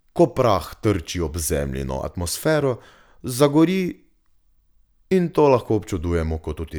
Ko prah trči ob Zemljino atmosfero, zagori in to lahko občudujemo kot